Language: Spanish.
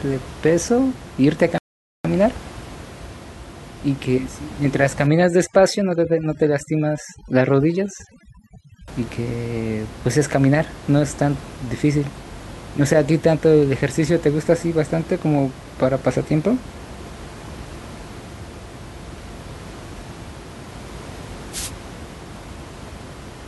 peso, e irte a caminar. Y que si- mientras caminas despacio no te, no te lastimas las rodillas y que pues es caminar, no es tan difícil. No sé, ¿a ti tanto el ejercicio te gusta así bastante como para pasatiempo?